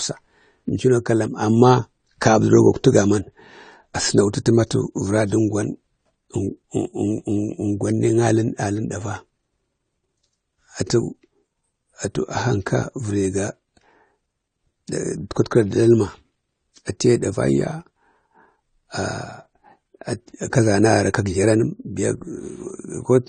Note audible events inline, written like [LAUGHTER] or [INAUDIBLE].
əpsa, əmchuno kallam, amma katuduro gauktu ganan a sunantuto ma atu vara dəngwan ən ən əgwan ɗe alən dava. Atu-atu ahanka vəranga ətkwatkara də ɗalma, atəye ɗaraiya, [HESITATION] kazan agara kak jlaran, tiya gə kotutuna